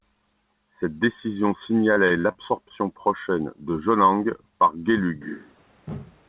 Cette décision signalait l’absorption prochaine de Jonang par Gelug.